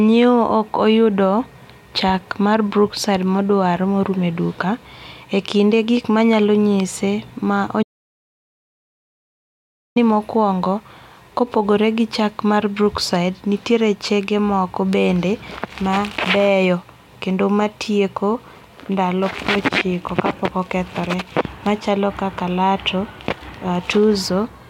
janyiew ok oyudo chak mar Brookside modwaro morumo e duka, ekinde gik manyalo nyise ma ni monkwongo kopogore gi chak mar Brookside nitiere chege moko bende mabeyo kendo matieko ndalo piero ochiki ka pok okethore machalo kaka Latto, Tuzo